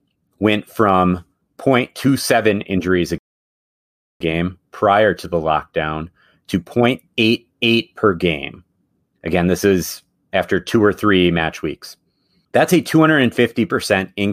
went from 0.27 injuries a game prior to the lockdown to 0.88 per game. Again, this is after two or three match weeks. That's a 250%